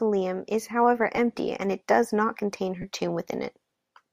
mausoleum is however empty and it does not contain her tomb within it.